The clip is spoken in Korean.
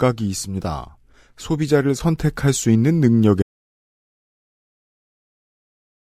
있습니다. 소비자를 선택할 수 있는 능력에